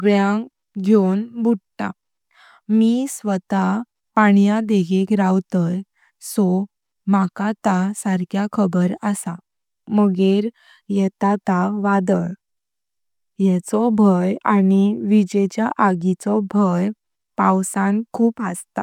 सगल्यांग घ्येवन बुडता। मी स्वत पाण्या देखेक रावताय सो मका ता सारक्या खबर असा। मगेर येता ता वादळ येन्चो भाय आनी वीजेच्या आगि चो भाय पाउसां खूप असता।